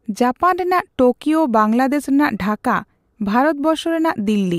Japan ᱨᱮᱱᱟᱜ Tokyo, Bangladesh ᱨᱮᱱᱟᱜ ᱰᱷᱟᱠᱟ, ᱵᱷᱟᱨᱚᱛᱵᱚᱨᱥᱚ ᱨᱮᱱᱟᱜ ᱫᱤᱞᱞᱤ᱾